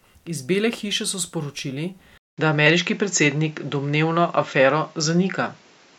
Iz Bele hiše so sporočili, da ameriški predsednik domnevno afero zanika.